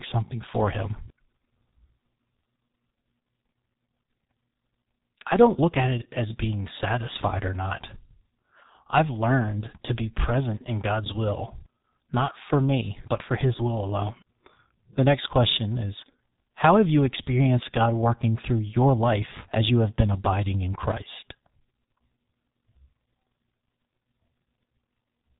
something for Him? I don't look at it as being satisfied or not. I've learned to be present in God's will, not for me, but for His will alone. The next question is How have you experienced God working through your life as you have been abiding in Christ?